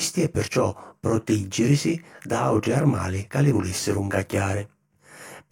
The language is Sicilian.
visti e perciò protiggìrisi da àutri armali ca li vulìssiru ncagghiari.